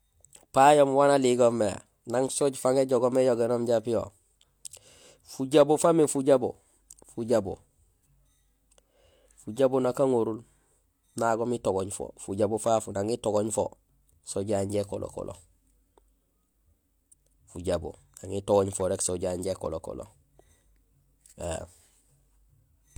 payoom wan niligoom mé nang sooj faŋ éjogoom éyogénoom jaraam piyo; fajabo faamé fujabo; fujabo, fujabo nak aŋorul nagoom itigooñ fo. Fujabo fafu nang itogooñ fo, sooj yayu inja ékolo kolo; fujabo nang itogooñ fo rék sooj yayu inja ékolo kolo éém.